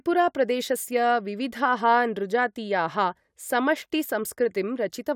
त्रिपुरा प्रदेशस्य विविधाः नृजातीयाः समष्टिसंस्कृतिं रचितवन्तः।